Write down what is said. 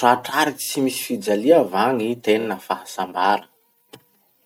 tratrary tsy misy fijalia va gny tena fahasambara?